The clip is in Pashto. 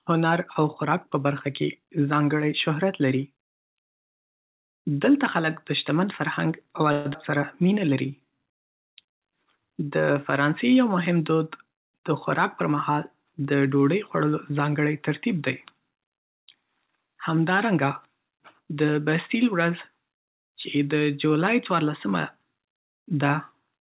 هنر او خوراک په برخه کې ځانګړی شهرت لري. دلته خلک د شتمن فرهنګ او ادب سره مینه لري. د فرانسې یو مهم دود د خوراک پر مهال د ډوډۍ خوړلو ځانګړی ترتیب دی. همدارنګه، د "بستیل ورځ" چې د جولای ۱۴مه ده،